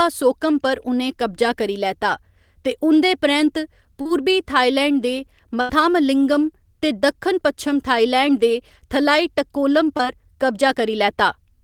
इलंकासोकम पर उ'नें कब्जा करी लैता ते उं'दे परैंत्त पूरबी थाईलैंड दे मथामलिंगम ते दक्खन पच्छम थाईलैंड दे थलाईटक्कोलम पर कब्जा करी लैता।